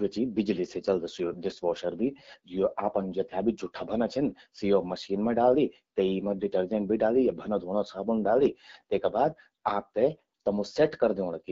चि बिजलि से चलद स्वो डिशवॉशर भि। यो आपन जथ्या भि जुट्ठा भन्ना छिन, सि यो मशीन मां डालि। तेई मां डिटरजेंट भि डालि या भन्ना ध्वोणों साबुन डालि। तेका बाद आपते तमु सेट कर द्योण कि